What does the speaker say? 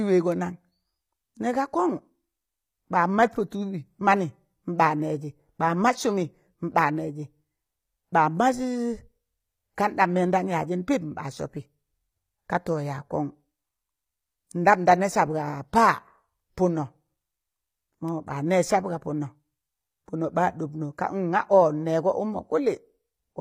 wẹẹgọ nan? nẹ gaa kọn, ɓa mas pọ tụụb manị n ɓaa nẹẹzị ɓaa mas sụmị n ɓaa nẹẹzị ɓaa massụmị nbaa nẹẹzị ɓa mas kandam mẹnan yaazịn pịp nɓa sọpị, ka to yaag kọn ndam ɗe nẹ sab ga pa, pụnnọ, mo ɓa nez sab ga punno. Puno ɓa ɗobno kaa n nkaa ọọ n nẹẹgọ ụkmọ gụlị